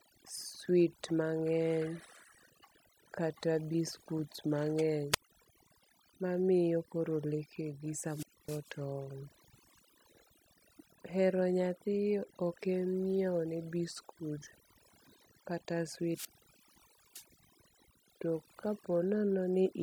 swit mang'eny kata biskut mang'eny mamiyo koro leke gi tow. Hero nyathi ok en nyiew ne biskut kata swit To kaponono ni